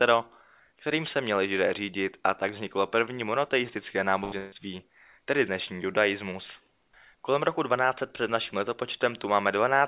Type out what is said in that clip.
kterým se měli židé řídit a tak vzniklo první monoteistické náboženství, tedy dnešní judaismus. Kolem roku 1200 před naším letopočtem tu máme 12